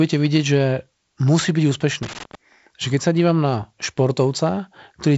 budete vidieť, že musí byť úspešný. Že keď sa dívam na športovca, ktorý